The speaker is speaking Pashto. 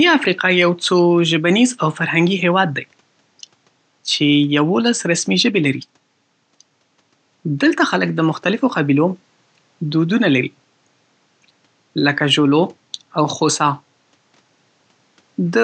افریقا یو څو ژبنیز او فرهنګي هیواد دی چې یولس رسمي ژبې لري. دلته خلک د مختلفو قبیلو دودونه لري، لکه زولو او خوسا. د